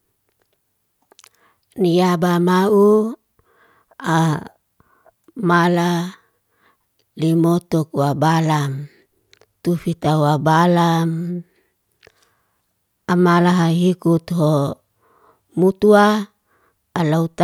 Niabha ma'u amala limotuk wabalam, tu fita wabalam. Amalahai hikutho mutuah,